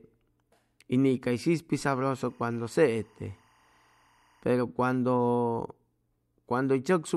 y ni cay shis pi sabroso cuando sete pero cuando cuando hʉy